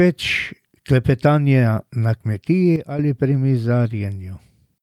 več klepetanja na kmetiji ali pri mizarjenju.